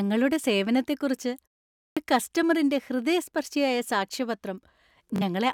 ഞങ്ങളുടെ സേവനത്തെക്കുറിച്ച് കസ്റ്റമറിന്‍റെ ഹൃദയസ്പർശിയായ സാക്ഷ്യപത്രം ഞങ്ങളെ